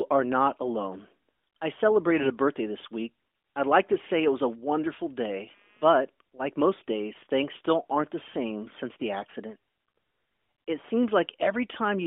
are not alone. I celebrated a birthday this week I'd like to say it was a wonderful day, but like most days, things still aren't the same since the accident. It seems like every time you